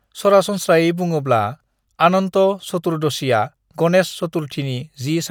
सरासनस्रायै बुङोब्ला अनन्त चतुर्दशीआ गणेश चतुर्थीनि जि